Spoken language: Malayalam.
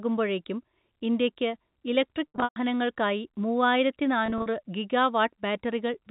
ആകുമ്പോഴേക്കും ഇന്ത്യയ്ക്ക് ഇലക്ട്രിക് വാഹനങ്ങൾക്കായി മൂവ്വായിരത്തിനാന്നൂറ് ഗിഗാ വാട്ട് ബാറ്ററികൾ